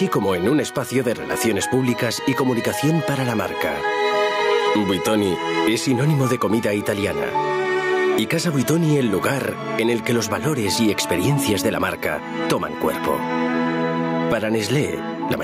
como en un espacio de relaciones públicas y comunicación para la marca. Buitoni es sinónimo de comida italiana y Casa Buitoni el lugar en el que los valores y experiencias de la marca toman cuerpo. Para Nestlé, la